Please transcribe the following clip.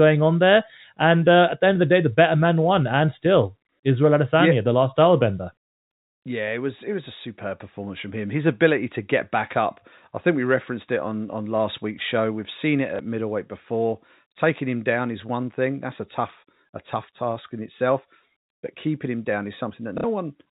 going on there. And uh, at the end of the day, the better man won, and still Israel Adesanya, yeah. the last Stylebender. Yeah, it was it was a superb performance from him. His ability to get back up, I think we referenced it on on last week's show. We've seen it at middleweight before. Taking him down is one thing. That's a tough a tough task in itself, but keeping him down is something that no one